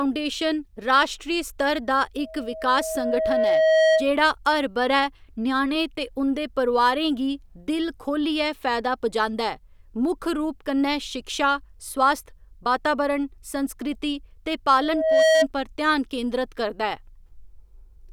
Foundation राश्ट्री स्तर दा इक विकास संगठन ऐ, जेह्‌‌ड़ा हर ब'रै ञ्याणें ते उं'दे परोआरें गी दिल खो‌ह्‌ल्लियै फैदा पुजांदा ऐ, मुक्ख रूप कन्नै शिक्षा, स्वास्थ, बातावरण, संस्कृति ते पालन पोशन पर ध्यान केंद्रत करदा ऐ।